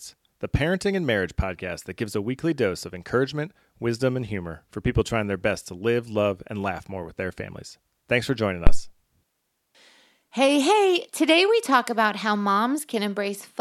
the parenting and marriage podcast that gives a weekly dose of encouragement, wisdom, and humor for people trying their best to live, love, and laugh more with their families. Thanks for joining us. Hey, hey, today we talk about how moms can embrace